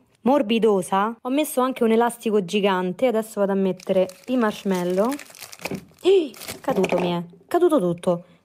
morbidosa, ho messo anche un elastico gigante, adesso vado a mettere i marshmallow, Ehi, caduto mi è, caduto tutto,